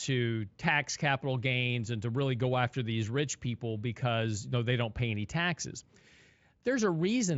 to tax capital gains and to really go after these rich people because you know they don't pay any taxes. There's a reason